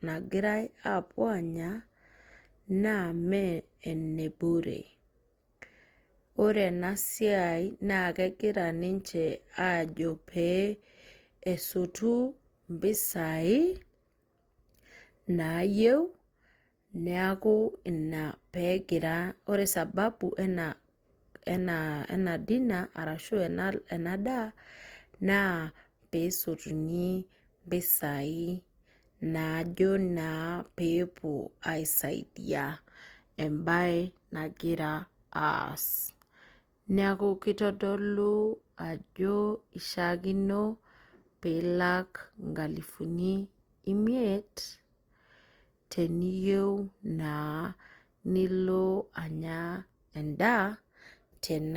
nagirai apuo anya me enebure ore enasiai na kegira ajo pesoti mpisai nayieu neakuore sababu ena dinner ena daa na pesotuni mpisai najo na pepuo aisaidia embae nagira aas neaku kitadolu ajo kishaakino pilak nkalifuni imiet teniyieu nilo anya endaa